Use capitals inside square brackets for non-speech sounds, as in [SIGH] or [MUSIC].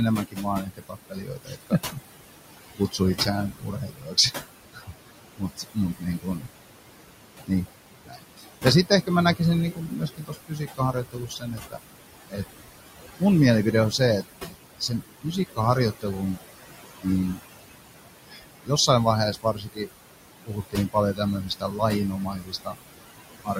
enemmänkin vaan ehkä tappelijoita, jotka [LAUGHS] niin. kutsui itseään urheilijoiksi. [LAUGHS] Mutta mut niin kuin, niin, näin. Ja sitten ehkä mä näkisin niin kuin myöskin tuossa fysiikkaharjoittelussa sen, että et mun mielipide on se, että et sen fysiikkaharjoittelun niin jossain vaiheessa varsinkin puhuttiin paljon tämmöisestä lajinomaisista